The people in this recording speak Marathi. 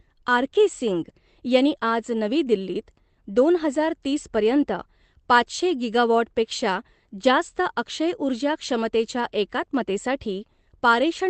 आर के सिंग यांनी आज नवी दिल्लीत दोन हजार तीस पर्यंत पाचशे गिगाव़ॉट पेक्षा जास्त अक्षय ऊर्जा क्षमतेच्या एकात्मतेसाठी पारेषण